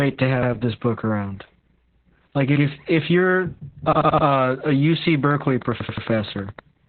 great to have this book around like if if you're uh, a uc berkeley professor